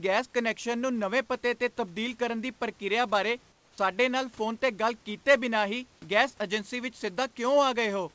Gas connection ਨੂੰ ਨਵੇਂ ਪਤੇ 'ਤੇ ਤਬਦੀਲ ਕਰਨ ਦੀ ਪ੍ਰਕਿਰਿਆ ਬਾਰੇ ਸਾਡੇ ਨਾਲ ਫੋਨ 'ਤੇ ਗੱਲ ਕੀਤੇ ਬਿਨਾਂ ਹੀ ਗੈਸ ਏਜੰਸੀ ਵਿੱਚ ਸਿੱਧਾ ਕਿਉਂ ਆ ਗਏ ਹੋ?